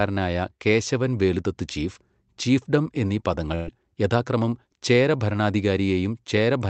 Keshavan Veluthat chief, chiefdom എന്നീ പദങ്ങൾ യഥാക്രമം ചേര ഭരണാധികാരിയെയും ചേര